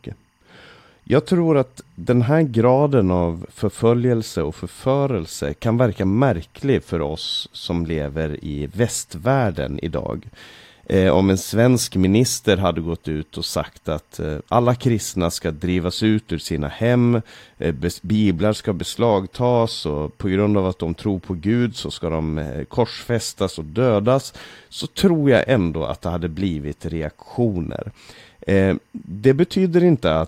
Jag tror att den här graden av förföljelse och förförelse kan verka märklig för oss som lever i västvärlden idag eh, om en svensk minister hade gått ut och sagt att eh, alla kristna ska drivas ut ur sina hem, eh, biblar ska beslagtas och på grund av att de tror på Gud så ska de eh, korsfästas och dödas, så tror jag ändå att det hade blivit reaktioner. Eh, det betyder inte